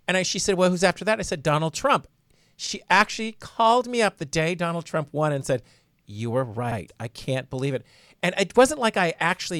And I, she said, well, who's after that? I said, Donald Trump. She actually called me up the day Donald Trump won and said, you were right. I can't believe it. And it wasn't like I actually